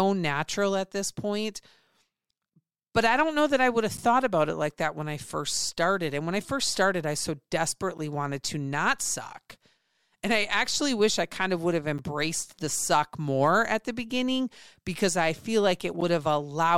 natural at this point. But I don't know that I would have thought about it like that when I first started. And when I first started, I so desperately wanted to not suck. And I actually wish I kind of would have embraced the suck more at the beginning because I feel like it would have allowed